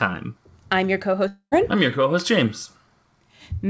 time. I'm your co host, Aaron. I'm your co host, James.